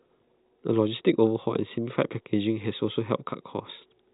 A logistics overhaul and simplified packaging have also helped cut costs